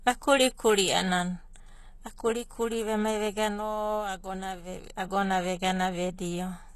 va kurikuri vemai vegana agona vegana vedio.